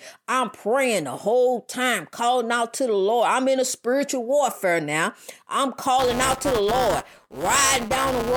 I'm praying the whole time, calling out to the Lord. I'm in a spiritual warfare now. I'm calling out to the Lord, riding down the road